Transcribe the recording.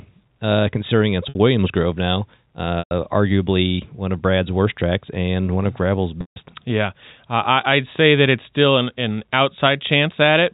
uh, considering it's Williams Grove now uh, arguably one of Brad's worst tracks and one of Gravel's best. Yeah, uh, I, would say that it's still an, an, outside chance at it,